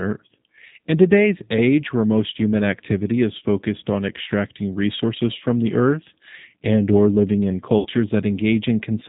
Earth. In today's age where most human activity is focused on extracting resources from the earth and or living in cultures that engage in